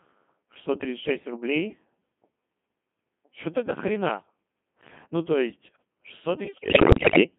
636 рублей. Что-то до хрена. Ну, то есть 636 рублей